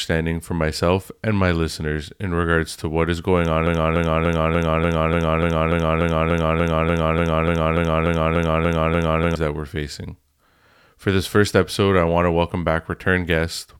understanding for myself and my listeners in regards to what is going on in that we're facing. For this first episode, I want to welcome back return guest